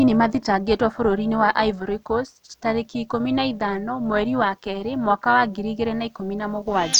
nĩmathitangĩtwo bũrũri-inĩ wa Ivory Coast tarĩki ikũmi na ithano mweri wa kerĩ mwaka wa ngiri igĩri na ikũmi na mũgwanja